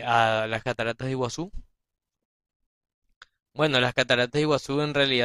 a las cataratas de Iguazú. Bueno, las cataratas de Iguazú en realidad